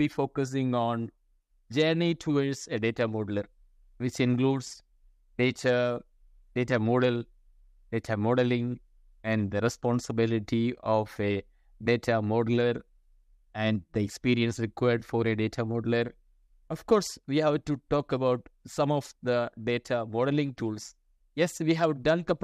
be focusing on journey towards a data modeler which includes data, data model, data modeling, and the responsibility of a data modeler and the experience required for a data modeler. Of course, we have to talk about some of the data modeling tools. Yes, we have done a couple